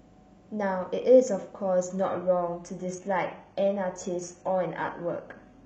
now it is of course not wrong to dislike an artist or an artwork